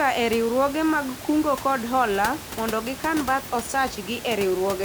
ga e riwruoge mag kungo kod hola mondo gikan bath osach gi e riwruogego